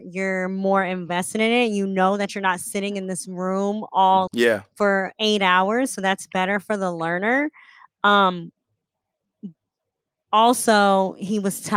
you're more invested in it you know that you're not sitting in this room all yeah for eight hours so that's better for the learner um also he was